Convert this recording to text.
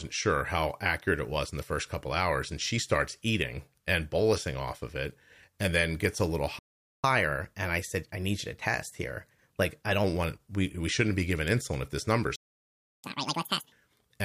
sure how accurate it was in the first couple hours. And she starts eating and bolusing off of it and then gets a little higher. And I said, I need you to test here. Like, I don't want, we, we shouldn't be given insulin if this number's not right. Like, let's test